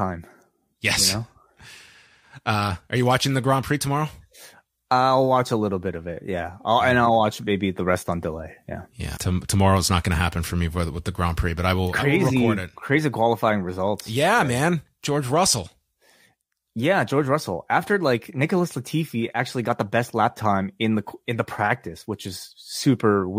time. Yes. You know? uh, are you watching the Grand Prix tomorrow? I'll watch a little bit of it. Yeah. I'll, and I'll watch maybe the rest on delay. Yeah. Yeah. T- tomorrow's not going to happen for me with, with, the Grand Prix, but I will, crazy, I will record it. Crazy qualifying results. Yeah, yeah, man. George Russell. Yeah, George Russell. After like Nicholas Latifi actually got the best lap time in the in the practice, which is super